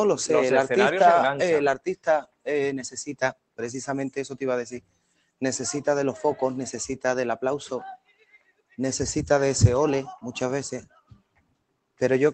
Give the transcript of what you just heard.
lo sé, el, artista, eh, necesita, precisamente eso te iba a decir, necesita de los focos, necesita del aplauso, necesita de ese ole muchas veces. Pero yo